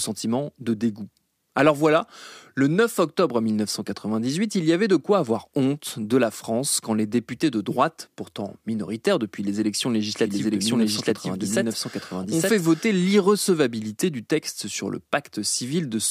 sentiment de dégoût. Alors voilà, le 9 octobre 1998, il y avait de quoi avoir honte de la France quand les députés de droite, pourtant minoritaires depuis les élections législatives de 1997, ont fait voter l'irrecevabilité du texte sur le pacte civil de